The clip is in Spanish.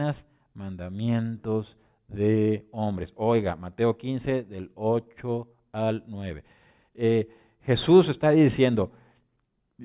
mandamientos de hombres. Oiga, Mateo 15 del 8 al 9. Eh, Jesús está diciendo, y